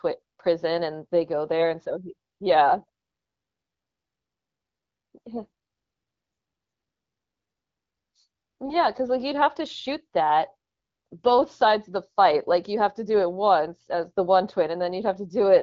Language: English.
twi prison and they go there and so he, yeah. Yeah, because like you'd have to shoot that both sides of the fight. Like you have to do it once as the one twin, and then you'd have to do it